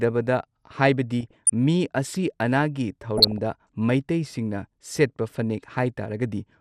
ꯂꯩꯈꯤꯗꯕꯗ ꯍꯥꯏꯕꯗꯤ ꯃꯤ ꯑꯁꯤ ꯑꯅꯥꯒꯤ ꯊꯧꯔꯝꯗ ꯃꯩꯇꯩꯁꯤꯡꯅ ꯁꯦꯠꯄ ꯐꯅꯦꯛ ꯍꯥꯏꯇꯥꯔꯒꯗꯤ